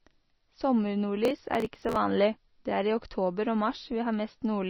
Sommernordlys er ikke så vanlig, det er i oktober og mars vi har mest